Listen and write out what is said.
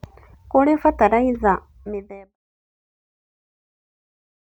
Kũrĩ bataraiza mĩthemba mĩingĩ ĩhũthagĩrwo harĩ ũrĩmi